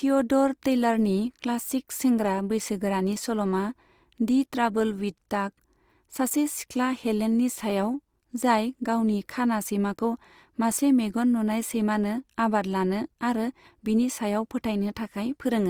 थिअ'ड'र टैलारनि क्लासिक सेंग्रा बैसोगोरानि सल'मा, दि ट्राबोल विथ टाक, सासे सिख्ला हेलेननि सायाव, जाय गावनि खाना सैमाखौ मासे मेगन नुनाय सैमानो आबाद लानो आरो बिनि सायाव फोथायनो थाखाय फोरोङो।